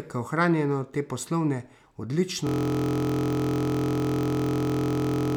k ohranjanju te poslovne odličnosti